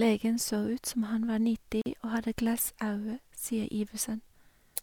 Legen så ut som han var 90 og hadde "glassaua", sier Iversen.